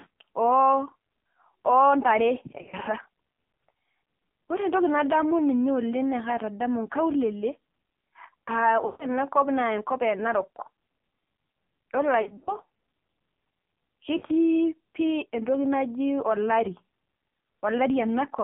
oo ntare ekera, ore entoki nadamu inye oleng' naa atadamu inakaulele aa ena kop naa enkop ee Narok idol ajo ketii pii entoki naji olari olari enakop